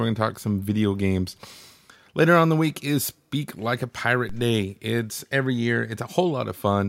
gonna talk some video games. Later on the week is Speak Like a Pirate Day. It's every year. It's a whole lot of fun,